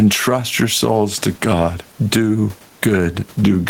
entrust your souls to God, do good, do